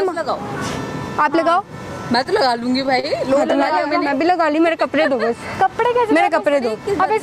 आप लगाओ हाँ। मैं तो लगा लूंगी भाई मैं भी लगा ली मेरे कपड़े दो बस कपड़े कैसे मेरे कपड़े दो अब इस